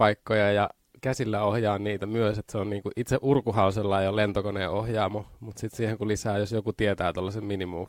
muistipaikkoja ja käsillä ohjaa niitä myös, että se on niinku itse urkuhausella ja lentokoneen ohjaamo, mutta sitten siihen kun lisää, jos joku tietää tuollaisen